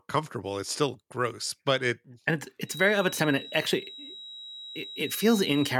comfortable. It's still gross, but it and it's it's very of its time, and it actually it, it feels in